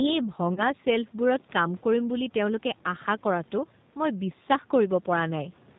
এই ভঙা শ্বেল্ফবোৰত কাম কৰিম বুলি তেওঁলোকে আশা কৰাটো মই বিশ্বাস কৰিব পৰা নাই।